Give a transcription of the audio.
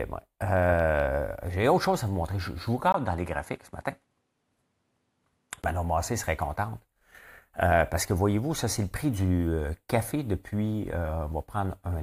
moi. Euh, j'ai autre chose à vous montrer. Je, vous garde dans les graphiques ce matin. Manon Massé serait contente. Euh, parce que voyez-vous, ça, c'est le prix du euh, café depuis, on va prendre un